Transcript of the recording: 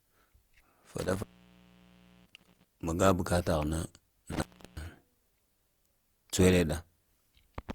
laga bukataha tsewe da ɗa